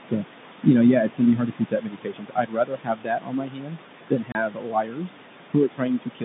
to, you know, yeah, it's going to be hard to treat that many patients. I'd rather have that on my hands than have liars who are trying to kill